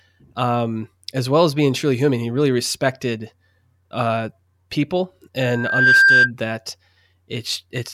um, as well as being truly human he really respected uh, people and understood that it's it's